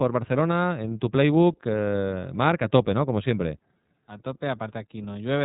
por Barcelona en tu playbook, eh, Marc? A tope, ¿no? Como siempre. A tope, aparte aquí no llueve